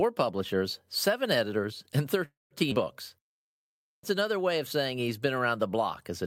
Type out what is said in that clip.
publishers, seven editors, and 13 books. That's another way of saying he's been around the block as a